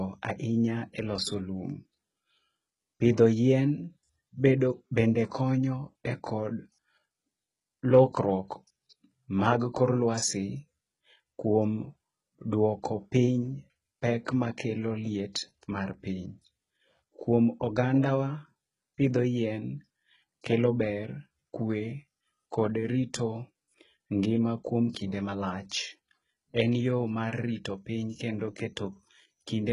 ahinya eloso lum. Pidho yien bedo bende konyo ekod lokruok mag kor luasi kuom duoko piny pek makelo liet mar piny. Kuom ogandawa pidho yien kelo ber, kwe kod rito ngima kuom kinde malach. En yo mar rito piny kendo keto kinde